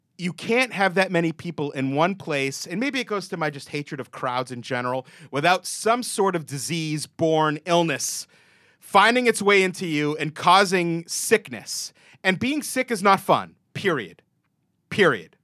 you can't have that many people in one place, and maybe it goes to my just hatred of crowds in general, without some sort of disease born illness finding its way into you and causing sickness. And being sick is not fun, period. Period.